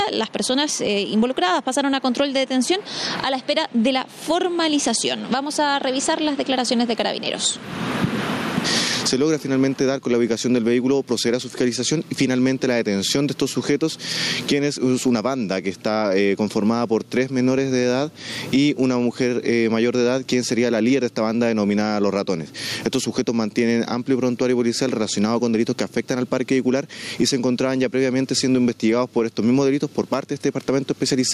las personas eh, involucradas pasaron a control de detención a la espera de la formalización. Vamos a revisar las declaraciones de carabineros se logra finalmente dar con la ubicación del vehículo, proceder a su fiscalización y finalmente la detención de estos sujetos, quienes es una banda que está eh, conformada por tres menores de edad y una mujer eh, mayor de edad, quien sería la líder de esta banda denominada Los Ratones. Estos sujetos mantienen amplio prontuario policial relacionado con delitos que afectan al parque vehicular y se encontraban ya previamente siendo investigados por estos mismos delitos por parte de este departamento especializado.